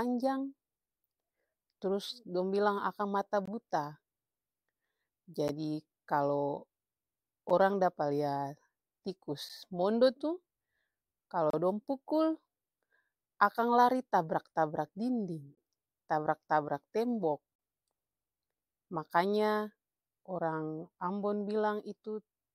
panjang, trus dong bilang akang mata buta. Jadi kalu orang dapa lia tikus mondo tuh kalu dong pukul akang lari tabrak-tabrak dinding, tabrak-tabrak tembok. Makanya otrang ambon bilang itu